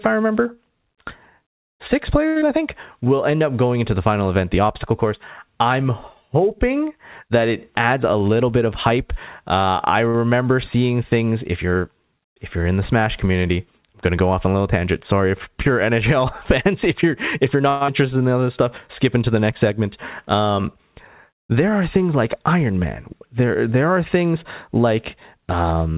I remember, six players, I think, will end up going into the final event, the obstacle course. I'm hoping that it adds a little bit of hype. Uh, I remember seeing things if you're if you're in the Smash community. I'm gonna go off on a little tangent. Sorry, if pure NHL fans, if you're if you're not interested in the other stuff, skip into the next segment. Um, there are things like Iron Man. There there are things like um,